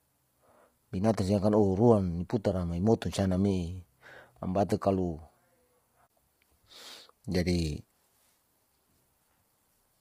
Binatan sia kalo uhuruam putara mai moto caname ambate kalo me